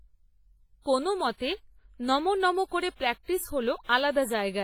কোনও মতে নমঃ নমঃ করে প্র্যাকটিস হল, আলাদা জায়গায়